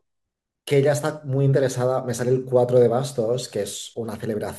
que ella está muy interesada, me sale el 4 de bastos, que es una